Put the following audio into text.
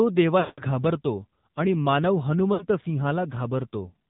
तो देवाला घाबरतो आणि मानव हनुमंत सिंहाला घाबरतो.